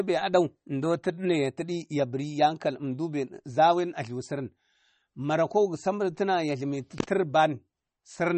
bembe aɗau əmdau a taɗi, ya bari yankal, zawai a, jlawin a jluwa sərən. Marakwau gə saməratəne ya jləmitu tərban səran.